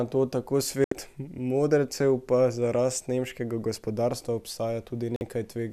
to, tako svet modrecev, pa za rast nemškega gospodarstva obstaja tudi nekaj